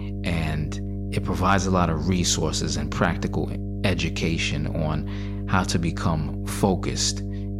and it provides a lot of resources and practical education on how to become focused